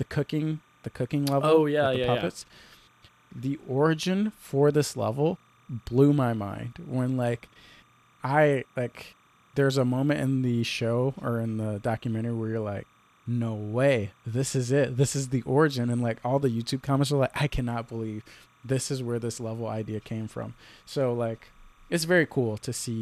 the cooking, the cooking level. Oh yeah, the yeah, puppets. Yeah. The origin for this level blew my mind when like I like there's a moment in the show or in the documentary where you're like, no way, this is it. This is the origin. And like all the YouTube comments are like, I cannot believe this is where this level idea came from. So like it's very cool to see